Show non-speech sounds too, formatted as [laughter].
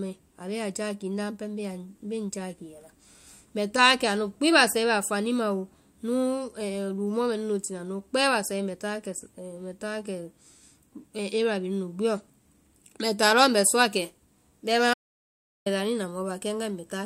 mai, abee a jáa kii ŋnda, ŋ pɛɛ mbe ŋ jáa kii ala. Mbɛ táa wa kɛ anu gbí base baa, fanima oo, túu [hesitation] lúúmɔ mɛ nu nu tina nu kpɛɛ basae mbɛ táa wa kɛ [hesitation] mbɛ táa wa kɛ area mɛnu gbiɔ, mbɛ táa lɔɔ mbɛ suakɛ, bɛmaã kpɛlɛ anuĩ na mɔ baa kɛ ŋgae mbɛ táa